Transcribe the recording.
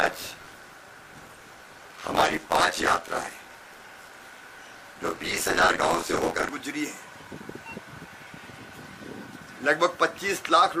आज हमारी पांच यात्राएं जो बीस हजार गांव से होकर गुजरी हैं लगभग 25 लाख